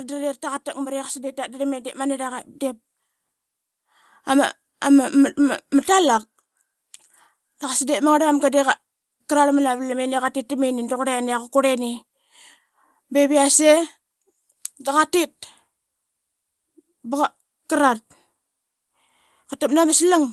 ngi tlure i rataqatakmat i qasa dep da dram ama niraqa ip dip ama talaki, doqas dep mangaramanga de qarlma na mavalam ini i qatit ba qarat qatakmat